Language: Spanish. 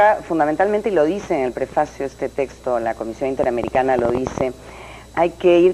fundamentalmente, y lo dice en el prefacio este texto, la Comisión Interamericana lo dice, hay que ir